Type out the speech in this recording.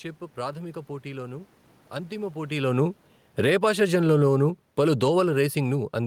ప్రాధమిక పోటీలోనూ, అంతిమ పోటీలోనూ, రేపాషజ్లలోనూ పలు దోవల రేసింగ్ను అందిస్తుంది.